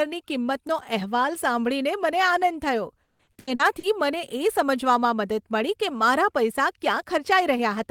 કિંમતનો અહેવાલ સાંભળીને મને આનંદ થયો. તેનાથી મને એ સમજવામાં મદદ મળી કે મારા પૈસા ક્યાં ખર્ચાઈ રહ્યા